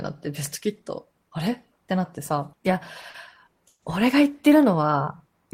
なってベストキットあれってなってさいや俺が言ってるのは